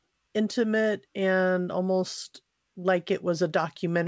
intimate and almost like it was a documentary